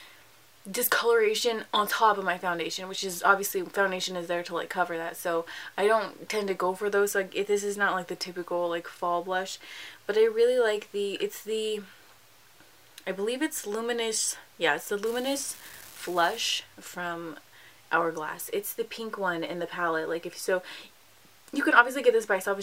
discoloration on top of my foundation which is obviously foundation is there to like cover that so I don't tend to go for those like this is not like the typical like fall blush but I really like the it's the I believe it's Luminous, yeah, it's the Luminous Flush from Hourglass. It's the pink one in the palette. Like if so, you can obviously get this by itself. It's